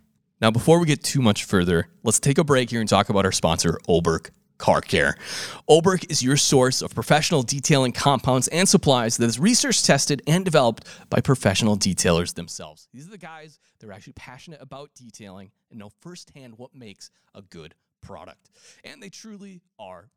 Now, before we get too much further, let's take a break here and talk about our sponsor, Oberk Car Care. Oberk is your source of professional detailing compounds and supplies that is research tested and developed by professional detailers themselves. These are the guys that are actually passionate about detailing and know firsthand what makes a good product. And they truly are